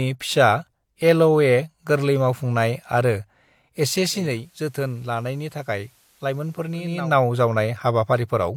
फिसा एल.अ'.ए, गोरलै मावफुंनाय आरो एसेसिनै जोथोन लानायनि थाखाय लायमोनफोरनि नाउ जावनाय हाबाफारिफोराव